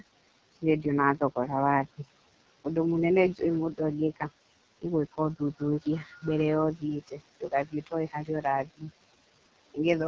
cirendio na thogora wa thĩ. Ũndũ mũnene njũĩ mũndũ angĩka, nĩ gwĩka ũthuthuria mbere ya ũthiĩte, ndũgathiĩ ũtoĩ harĩa ũrathiĩ, nĩgetha